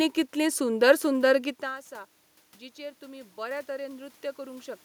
कितलीं सुंदर सुंदर गितां आसा जिचेर तुमी बऱ्या तरेन नृत्य करूंक शकतात,